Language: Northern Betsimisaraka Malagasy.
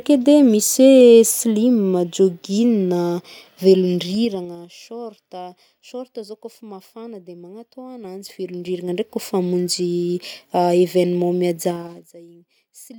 ndraiky edy e, misy hoe slim a, jogging a, velondrirana a, shorta, shorta zao kaofa mafagna de magnatô agnanjy, velondriragna ndriky kaofa hamonjy evenement mihajahaja igny, slim